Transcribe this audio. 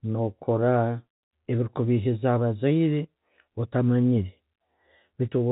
no' kora ebikubiihiiza abazaire otamanyire baitu bwo